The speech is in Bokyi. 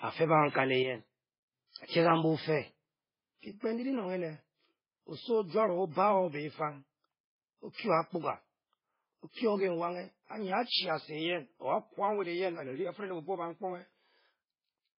afa' ba'kin-kan eyen a'kye ka'nbe- ofé dyikpen ndyi dinong èné osowo ojuará-o obáá-o büfañg o'kye akpuga ókyi-o kii'-wange anyi a-chi á-cá eyen o a'kwa nwet eyen a'ferẽ ne bu'bwõ bankpunge,